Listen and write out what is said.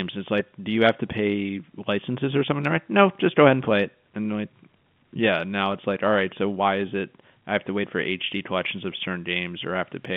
It's like, do you have to pay licenses or something? No, just go ahead and play it. And like, yeah, now it's like, all right, so why is it? I have to wait for HD collections of certain games, or I have to pay